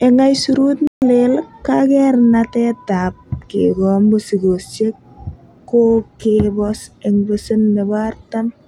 En aisurut leel, kakeranetab kegoo mosigisiek kokebos en pasen nebo artam.